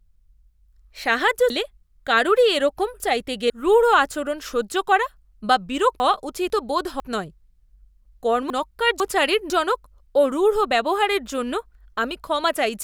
সাহায্য চাইতে গেলে কারুরই এরকম রূঢ় আচরণ সহ্য করা বা বিরক্ত বোধ হওয়া উচিত নয়। কর্মচারীর ন্যক্কারজনক ও রূঢ় ব্যবহারের জন্য আমি ক্ষমা চাইছি।